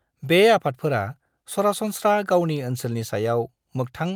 बे आफादफोरा सरासनस्रा गावनि ओनसोलनि सायाव मोक्थां